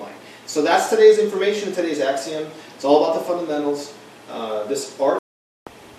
playing. So that's today's information, today's axiom. It's all about the fundamentals. Uh, this art